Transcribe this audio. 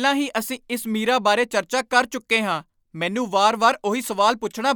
ਹੀ ਅਸੀਂ ਇਸ ਮੀਰਾ ਬਾਰੇ ਚਰਚਾ ਕਰ ਚੁੱਕੇ ਹਾਂ! ਮੈਨੂੰ ਵਾਰ ਵਾਰ ਉਹੀ ਸਵਾਲ ਪੁੱਛਣਾ